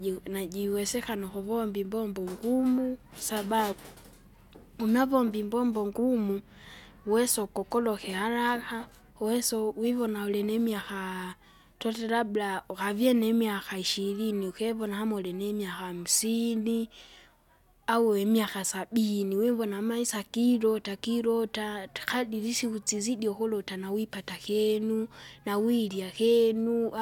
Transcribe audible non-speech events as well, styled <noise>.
najiwesekana ukuvomba imbombo <noise> ngumu <noise> kwasababu, unavomba imbombo ngumu, uwesa ukukoloke haraka, uwesa wivona ulinimiaka, <noise> tuti labda ukavie nimyaka ishirini <noise> ukivona kama ulinimiaka hamsini. <noise> Au imiaka sabini, wivona amaisa amaisa giluta giluta, takadili isiku sizidi ukuluta nawipata kinu, nawirya kinu,